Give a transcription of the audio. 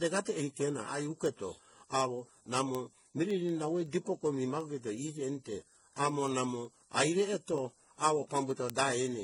ai uketo namo mireri nau e dipori mimako eto iji enite amo namo aire eto awo pambuto da eni.